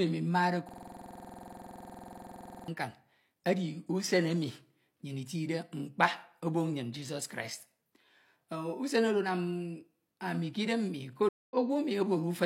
ami mmade nkan edi usen emi ntide mkpa oboñ nnyin Jesus Christ. Usen oro anam ami k’idem mmi, koro owu emi obode ufen